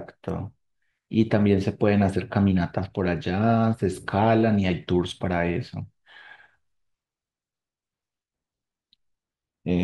exacto. Y también se pueden hacer caminatas por allá, se escalan y hay tours para eso.